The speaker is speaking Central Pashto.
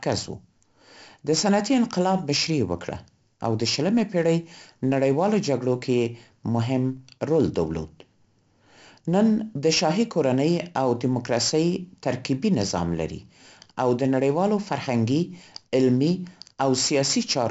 مرکز و. د صنعتي انقلاب مشري یې وکړه، او د ۲۰مې پېړۍ نړیوالو جګړو کې یې مهم رول درلود. نن د شاهي کورنۍ او دیموکراسۍ ترکیبي نظام لري، او د نړیوالو فرهنګي، علمي او سیاسي چارو